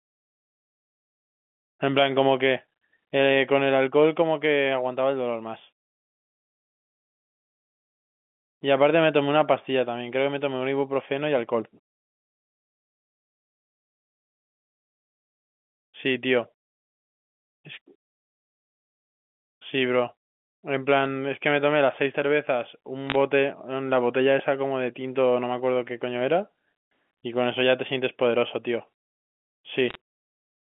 En plan, como que eh, con el alcohol como que aguantaba el dolor más. Y aparte me tomé una pastilla también. Creo que me tomé un ibuprofeno y alcohol. Sí, tío. Es Sí, bro. En plan, es que me tomé las seis cervezas, un bote, en la botella esa como de tinto, no me acuerdo qué coño era, y con eso ya te sientes poderoso, tío. Sí.